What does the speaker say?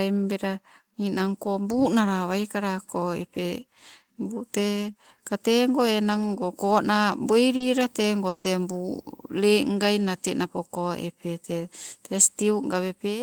bela ninangko buu nala waikela ko epee, buu te tekatego enang o kona boili ela tego te buu lee ngaina te napo ko epee te, stiu gawepe.